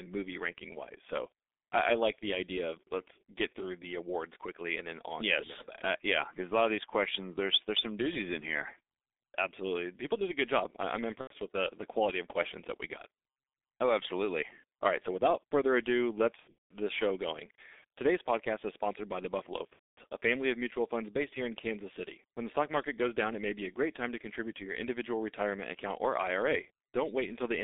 movie ranking wise. So I, I, like the idea of let's get through the awards quickly and then on yes. to the mailbag. Uh, yeah, because a lot of these questions, there's there's some doozies in here. Absolutely, people did a good job. I, I'm impressed with the the quality of questions that we got. Oh, absolutely. All right, so without further ado, let's get the show going. Today's podcast is sponsored by the Buffalo a family of mutual funds based here in Kansas City. When the stock market goes down, it may be a great time to contribute to your individual retirement account or IRA. Don't wait until the end